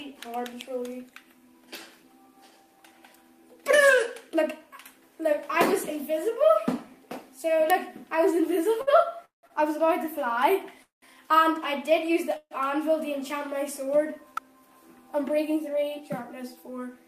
hard to troll you. Look, look, I was invisible. So look, I was invisible. I was allowed to fly, and I did use the anvil to enchant my sword. Unbreaking three, sharpness four,